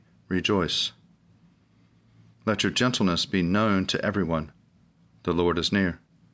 rejoice. Let your gentleness be known to everyone. The Lord is near.